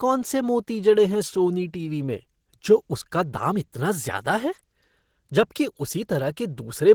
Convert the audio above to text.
कौन से मोती जड़े हैं सोनी टीवी में जो उसका दाम इतना ज्यादा है? जबकि उसी तरह के दूसरे